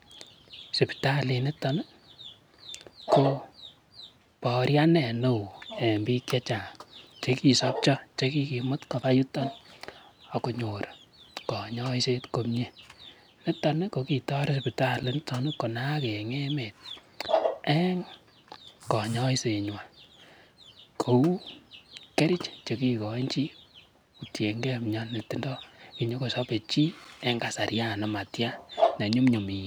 Sipitalinito ko baoryanet neo en biik che chang che kisopcho, che kigimut koba yuto ak konyor konyoiset komye. Niton kogitoret sipitali inito konaak en emet en konyoisenywan. Kou kerich che kigoin chi kotienge mian netindo chi, konyokosobe chi en kasaryan nematyan nenyumnyum